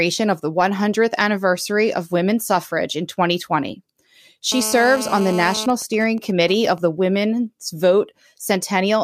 of the 100th anniversary of women's suffrage in 2020. She serves on the National Steering Committee of the Women's Vote Centennial